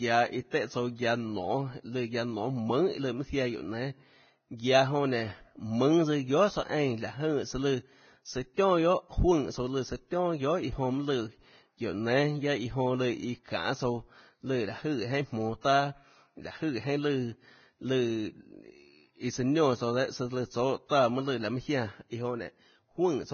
nonê løã guiaå nonê mønhà lùã mønâ ziaã guióånénâ guiaå jonã nénå mùnâ tsøã guiohà saã eínã láhå jønè søã lùnã søã tionà guiohà juøè søã lùã søã tionà guiohà iã jonã mønâ lùãguióhå nénâ guiaâ iã jonã lùã iã çanê tsouã lùã láhå jøè jeinhâ jmonå taâ láhå jøè jeinhâ lùã lùã iã søã niónã tsouã dehâ søã lùã tsóâ táã lahê mønâ lùã laå mønâ jiánã iã jonã nénå juønè tsouã